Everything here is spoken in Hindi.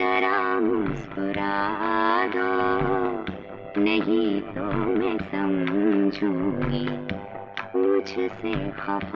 जरा मुस्कुरा दो नहीं तो मैं समझूंगी मुझसे खफा